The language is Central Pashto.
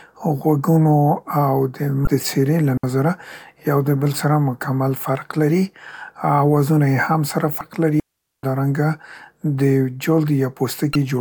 غوږنو او د د څېرې له نظره یو د بل سره مکمل فرق لري اه وازونه یې هم سره فرق لري همدارنګه د جلد یا پوستکي